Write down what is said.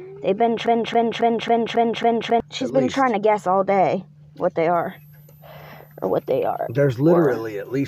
They've been trying She's been least. trying to guess all day what they are or what they are. There's literally or, at least